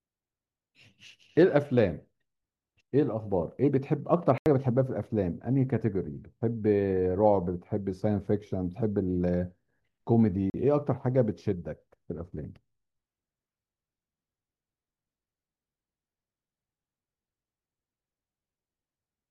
ايه الافلام ايه الاخبار ايه بتحب اكتر حاجه بتحبها في الافلام انهي كاتيجوري بتحب رعب بتحب ساين فيكشن بتحب الكوميدي ايه اكتر حاجه بتشدك في الافلام